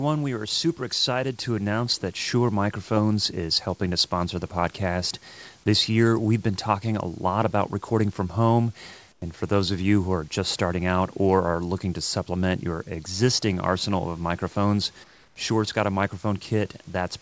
everyone, we are super excited to announce that Shure Microphones is helping to sponsor the podcast. This year, we've been talking a lot about recording from home. And for those of you who are just starting out or are looking to supplement your existing arsenal of microphones, Shure has got a microphone kit that's